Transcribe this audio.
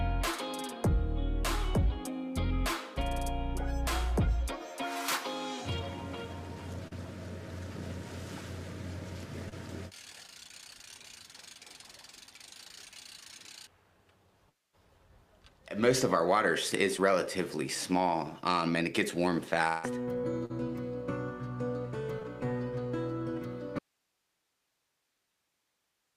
most of our water is relatively small um, and it gets warm fast. trout